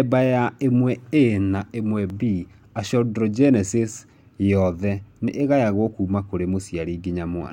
ya 1A na 1B achondrogenesis yothe nĩ ĩgayagwo kuma kũrĩ mũciari nginya mwana